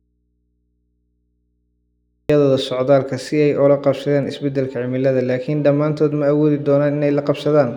dariiqyadooda socdaalka si ay ula qabsadaan isbeddelka cimilada, laakiin dhammaantood ma awoodi doonaan inay la qabsadaan.